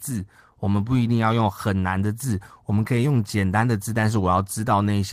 字。我们不一定要用很难的字，我们可以用简单的字，但是我要知道那些